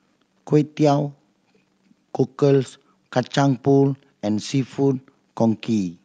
Kway Teow Cockles Kacang Pool and Seafood Congee